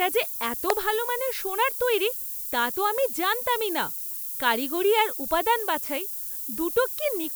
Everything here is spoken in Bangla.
যে এত ভালো মানের সোনার তৈরি তা তো আমি জানতামই না! কারিগরি আর উপাদান বাছাই দুটো কী